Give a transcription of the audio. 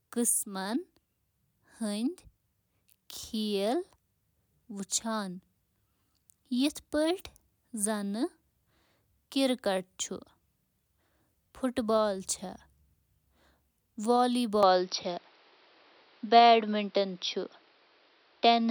کھیلَن ہٕنٛدۍ کھیل وُچھان تہٕ کم از کم 2-3 کھیل گِنٛدان یِتھ کٔنۍ زَن کرکٹ، فٹ بال تہٕ باقی۔